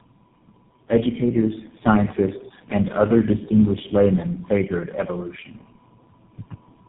Educators, scientists, and other distinguished laymen favored evolution.